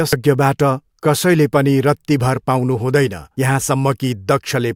यस यज्ञबाट कसैले पनि रत्तीभर पाउनुहुँदैन, यहाँसम्म कि दक्षले